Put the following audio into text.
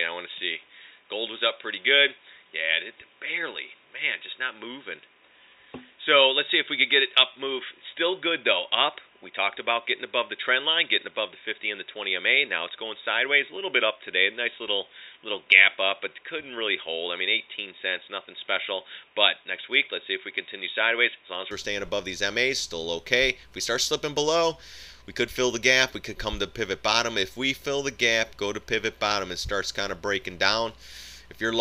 I want to see. Gold was up pretty good. Yeah, it barely. Man, just not moving. So let's see if we could get it up move. Still good though, up. We talked about getting above the trend line, getting above the 50 and the 20 MA. Now it's going sideways, a little bit up today. A nice little little gap up, but couldn't really hold. I mean, 18 cents, nothing special. But next week, let's see if we continue sideways. As long as we're staying above these MAs, still okay. If we start slipping below, we could fill the gap. We could come to pivot bottom. If we fill the gap, go to pivot bottom, and starts kind of breaking down if you're